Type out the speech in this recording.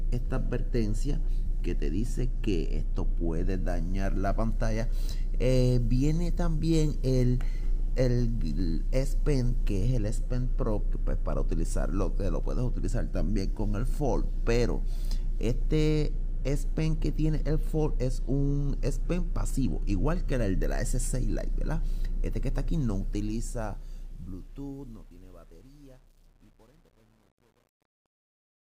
esta advertencia que te dice que esto puede dañar la pantalla. Eh, viene también el, el, que es el S Pen Pro, que pues para utilizarlo, que lo puedes utilizar también con el Fold, pero este spen que tiene el Fold es un S pasivo, igual que el de la S6 Lite, ¿verdad? este que está aquí no utiliza Bluetooth, no tiene batería y por ende pues no puede hacer ciertas funciones